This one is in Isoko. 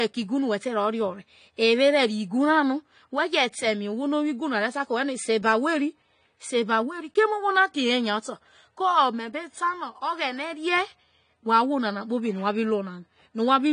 no who te ru re ore ewe eve gine re igu ra no wo̱ je te ta eme ohwo na ka ta no sebawori sebawori keme ohwo na me be ta oghene re who